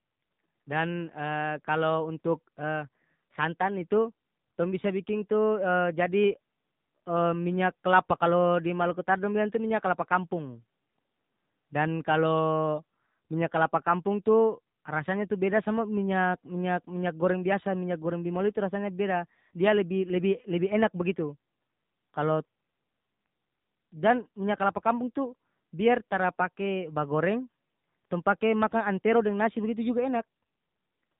Dan kalo untuk santan itu tong bisa bikin itu jadi minyak kelapa kalo di maluku utara dong bilang tu minya kalapa kampung dan kalo minya kalapa kampung tu rasanya tu beda sama minyak minyak- minyak goreng biasa minyak goreng bimoli tu rasanya beda dia lebih lebih- lebih enak bagitu kalo dan minya kalapa kampung tu biar tara pake bagoreng tong pake makang antero deng nasi bagitu juga enak